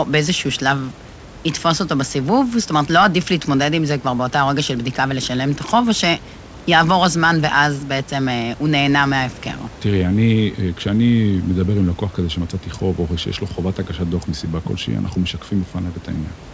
באיזשהו שלב יתפוס אותו בסיבוב? זאת אומרת, לא עדיף להתמודד עם זה כבר באותה רגע של בדיקה ולשלם את החוב, או שיעבור הזמן ואז בעצם אה, הוא נהנה מההפקר? תראי, אני, אה, כשאני מדבר עם לקוח כזה שמצאתי חוב, או שיש לו חובת הגשת דוח מסיבה כלשהי, אנחנו משקפים בפניו את העניין.